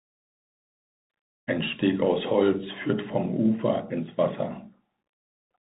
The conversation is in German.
Ein Steg aus Holz führt vom Ufer ins Wasser.